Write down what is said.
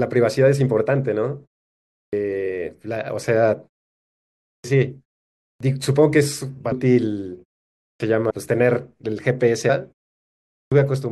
la privacidad es importante, ¿no? Eh, la- o sea, sí. di- supongo que es útil, se llama? Pues tener el GPS ahora, pero estuve acostumbrado